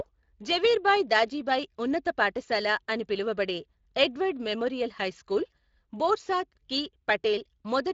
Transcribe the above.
ఝవేర్భాయి దాజిభాయి ఉన్నత పాఠశాల అని పిలువబడే Edward memorial high school, Borsad కి పటేల్ మొదటి